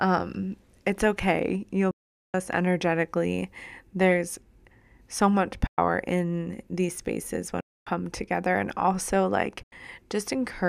um it's okay. You'll us energetically. There's so much power in these spaces when come together and also like just